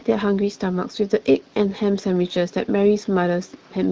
their hungry stomachs with the egg and ham sandwiches that Mary's mother had made